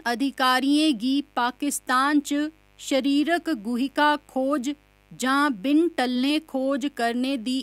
अधिकारियें गी पाकिस्तान च शरीरक गुहिका खोज जां बिन टल्लें खोज करने दी